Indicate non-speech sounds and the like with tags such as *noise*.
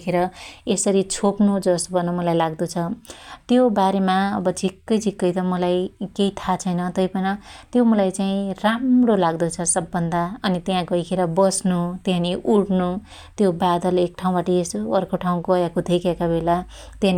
गैखेर यसरी छोप्नु जसो पन मुलाई लाग्दो छ । त्यो बारेमा अब झिक्कै झिक्कै म कुलाई केइ था छैन तैपन त्यो मुलाई चाइ राम्रो लाग्दो छ सब भन्दा *hesitation* त्या गैखेर बस्नु त्यानी उड्नु, त्यो बादल एक ठाँउ बाटी यसो अर्को ठाँउ गयाको धेक्याका बेला त्यानी